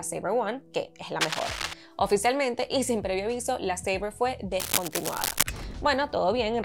Saver One, que es la mejor. Oficialmente y sin previo aviso, la Saver fue descontinuada. Bueno, todo bien, en